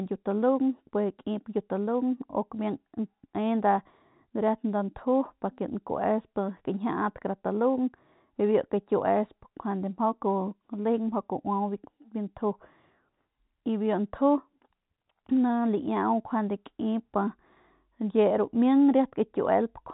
ñkiutalung puede kaip u kamiang ne nda riat nda nju pa nkuesp kañjiat kara talung bijiy biu kakiuesp lejeng mjau kauau biu ntju y biu nju ni njuande laiau kaip ñkie ru ming riat kakiuelp